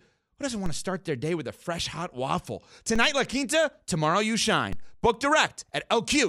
who doesn't want to start their day with a fresh hot waffle? Tonight, La Quinta, tomorrow you shine. Book direct at